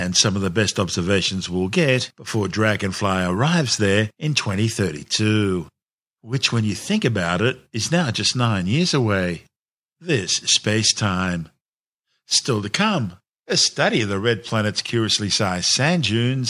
some of the best observations we'll get before Dragonfly arrives there in 2032 which, when you think about it, is now just nine years away. This is space time. Still to come, a study of the red planet's curiously sized sand dunes